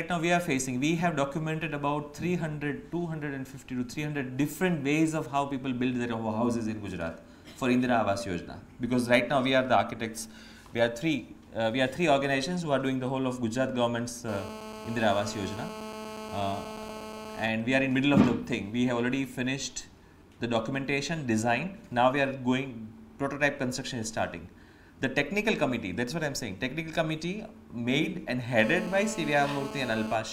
now we are facing, we have documented about 300, 250 to 300 different ways of how people build their houses in Gujarat for Indira Awas Yojana. Because right now we are the architects, we are three uh, we are three organizations who are doing the whole of Gujarat government's uh, Indira Awas Yojana. Uh, and we are in middle of the thing. We have already finished the documentation design. Now we are going, prototype construction is starting. The technical committee, that's what I'm saying. Technical committee made and headed by CVR Murthy and Alpa